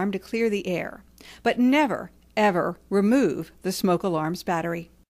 to clear the air. But never, ever remove the smoke alarm's battery.